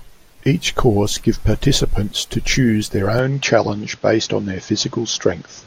Each course give participants to choose their own challenge based on their physical strength.